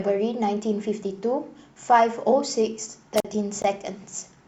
February nineteen fifty two five O six thirteen seconds